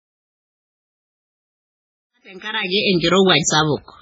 etoponari emoyian endapana tenkaraki enkirowuaj sapuk.